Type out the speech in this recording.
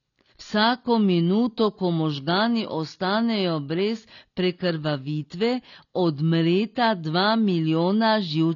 Vsako minuto, ko možgani ostanejo brez prekrvavitve, odmreta dva milijona